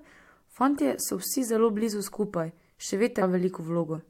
Fantje so vsi zelo blizu skupaj, še veter igra veliko vlogo.